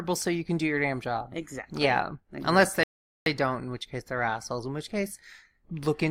so you can do your damn job. Exactly. Yeah. Exactly. Unless they don't, in which case they're assholes, in which case look